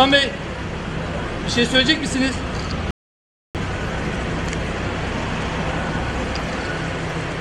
Hasan Bey bir şey söyleyecek misiniz?